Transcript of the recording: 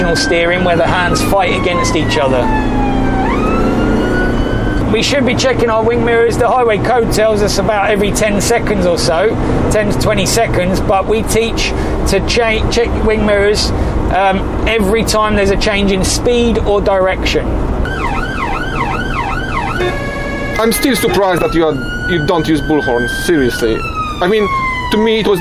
steering where the hands fight against each other we should be checking our wing mirrors. The highway code tells us about every 10 seconds or so, 10 to 20 seconds, but we teach to check, check wing mirrors um, every time there's a change in speed or direction. I'm still surprised that you, are, you don't use bullhorns, seriously. I mean, to me it was